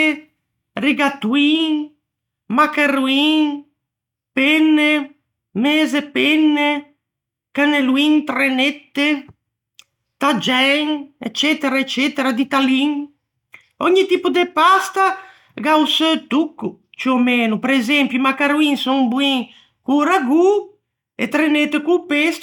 rigatoin, maccaroin, penne, meze penne, cannelloin, trenette, taggiæn, eccetera eccetera. Ditalin. Ògni tipo de pasta gh'à o seu tocco, ciù ò meno, presempio i maccaroin son boin co-o ragù, e trenette co-o pesto,